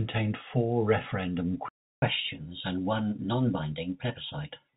contained four referendum questions and one non-binding plebiscite.